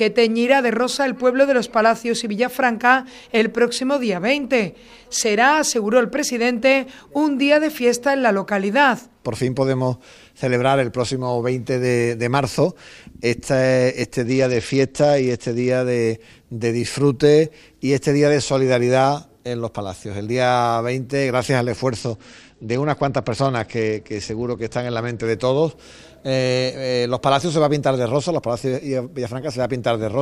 que teñirá de rosa el pueblo de los Palacios y Villafranca el próximo día 20. Será, aseguró el presidente, un día de fiesta en la localidad por fin podemos celebrar el próximo 20 de, marzo este, este, día de fiesta y este día de, de disfrute y este día de solidaridad en los palacios. El día 20, gracias al esfuerzo de unas cuantas personas que, seguro que están en la mente de todos, eh, eh, los palacios se va a pintar de rosa, los palacios de Villafranca se va a pintar de